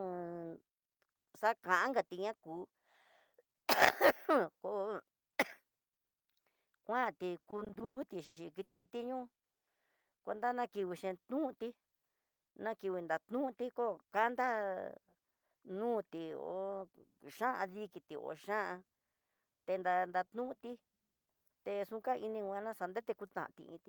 un xakangati kitinaku ¡ajan jan! Kó ¡ajan! Kuanti kondutexi kitiño ndan kinguixhi nduté nakingui dandu diko kanda nuti hó kandikiti xhan enda ndanuti tekuxa kiningua takuxanti inti